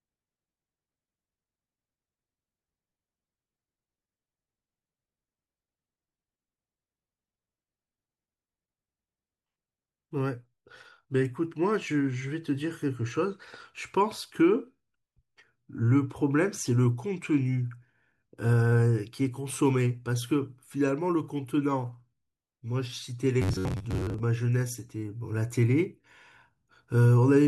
Ouais. Ben écoute, moi, je, je vais te dire quelque chose. Je pense que le problème, c'est le contenu. euh, qui est consommé. Parce que finalement, le contenant, moi je citais l'exemple de ma jeunesse, c'était bon, la télé. Euh, on avait